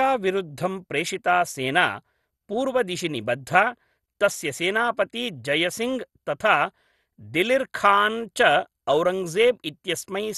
शुजाविरुद्धं प्रेषिता सेना पूर्वदिशि निबद्धा, तस्य सेनापती जयसिङ्घ् तथा दिलिर् खान् च औरङ्गजेब् इत्यस्मै